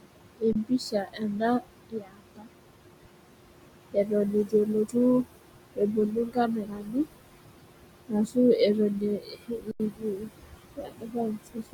empisha ena ee apa eton eeitu epuonu nkamerani ashu eton eitu advanced ashu eitu